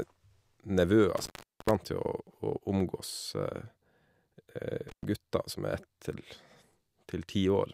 nevøer, vant til å å omgås gutter som er ett til til ti år.